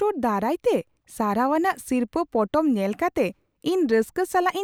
store ᱫᱟᱨᱟᱭᱛᱮ ᱥᱟᱨᱦᱟᱣᱟᱱᱟᱜ ᱥᱤᱨᱯᱟᱹ ᱯᱚᱴᱚᱢ ᱧᱮᱞ ᱠᱟᱛᱮ ᱤᱧ ᱨᱟᱹᱥᱠᱟᱹ ᱥᱟᱞᱟᱜ